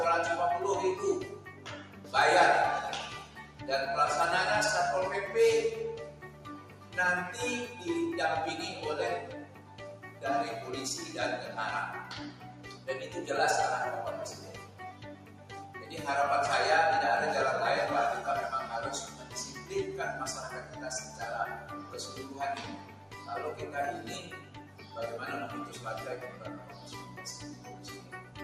kurang 50 ribu bayar dan pelaksanaannya Satpol PP nanti didampingi oleh dari polisi dan tentara dan itu jelas arahnya harapan saya tidak ada jalan lain lah kita memang harus mendisiplinkan masyarakat kita secara keseluruhan. lalu kita ini bagaimana